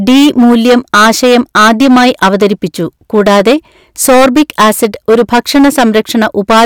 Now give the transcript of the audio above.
D മൂല്യം ആശയം ആദ്യമായി അവതരിപ്പിച്ചു, കൂടാതെ സോർബിക് ആസിഡ് ഒരു ഭക്ഷണ സംരക്ഷണ ഉപാധി